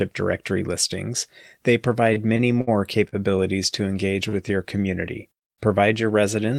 directory listings, they provide many more capabilities to engage with your community. Provide your residents